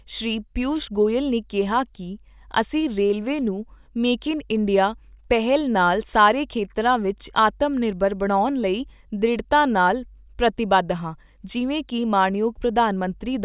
ਸ਼੍ਰੀ ਪੀਊਸ਼ ਗੋਇਲ ਨੇ ਕਿਹਾ ਕਿ, ਅਸੀਂ ਰੇਲਵੇ ਨੂੰ ਮੇਕ ਇਨ ਇੰਡੀਆ ਪਹਿਲ ਨਾਲ ਸਾਰੇ ਖੇਤਰਾਂ ਵਿੱਚ ਆਤਮ ਨਿਰਭਰ ਬਣਾਉਣ ਲਈ ਦ੍ਰਿੜਤਾ ਨਾਲ ਪ੍ਰਤੀਬੱਧ ਹਾਂ ਜਿਵੇਂ ਕਿ ਮਾਣਯੋਗ ਪ੍ਰਧਾਨ ਮੰਤਰੀ